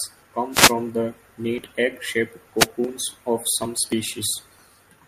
comes from the neat egg-shaped cocoons of some species.